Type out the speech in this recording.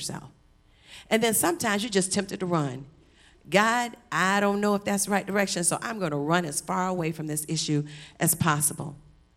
yourself. And then sometimes you're just tempted to run. God, I don't know if that's the right direction, so I'm going to run as far away from this issue as possible.